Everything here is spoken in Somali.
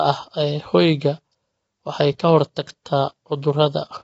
ah ee hoyga waxay ka hortagtaa cudurrada.